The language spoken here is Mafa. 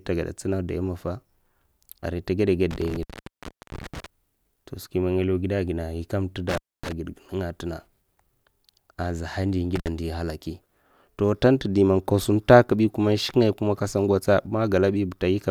ntagada'ntsina dai maffa arai nte gada ged to skwi man nga nlew gide agide nya kam nten agide nenga ntena aza nhadiya agide ndi nhalaki to ntanta di man nga sun nta kabi kuma n'shke kuma nga sa ngotsa man galabi ba nta nyika